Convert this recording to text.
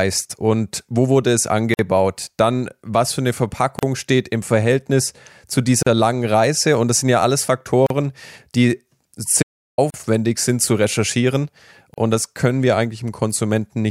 gereist und wo wurde es angebaut? Dann, was für eine Verpackung steht im Verhältnis zu dieser langen Reise? Und das sind ja alles Faktoren, die ziemlich aufwendig sind zu recherchieren und das können wir eigentlich dem Konsumenten